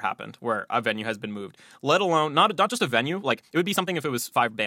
happened where a venue has been moved. Let alone not not just a venue. Like it would be something if it was five bands